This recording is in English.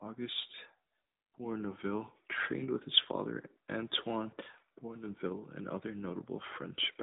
August Bournonville trained with his father Antoine Bournonville and other notable French